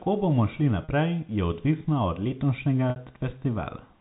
Kako bomo šli naprej, je odvisno od letošnjega festivala.